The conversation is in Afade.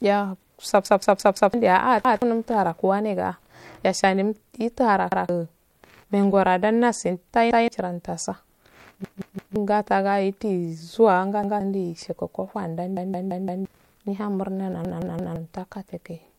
yasftuun noli taanduwa ah tuwarduwakne yesani yumtharaku mengoranddasi matchi ransata nehuu inttaga zuwa nganttah tofo ah wandu mihn murna mi ngumin ullun takatake